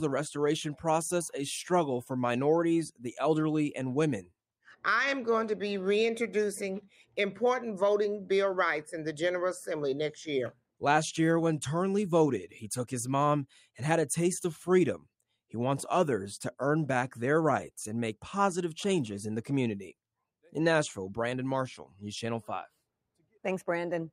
the restoration process a struggle for minorities, the elderly, and women. I am going to be reintroducing important voting bill rights in the General Assembly next year. Last year, when Turnley voted, he took his mom and had a taste of freedom. He wants others to earn back their rights and make positive changes in the community. In Nashville, Brandon Marshall, News Channel 5. Thanks, Brandon.